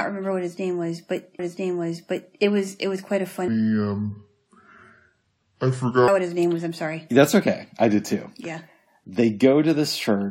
remember what his name was, but it was it was quite a funny. Um, I forgot what his name was. I'm sorry. That's okay. I did too. Yeah. They go to this